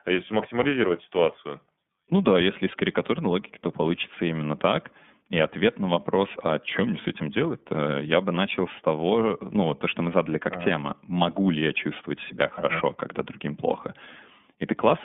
если максимализировать ситуацию. Ну да, если из карикатурной логики, то получится именно так. И ответ на вопрос, а что мне с этим делать, э, я бы начал с того, ну, вот то, что мы задали как ага. тема, могу ли я чувствовать себя хорошо, ага. когда другим плохо. И ты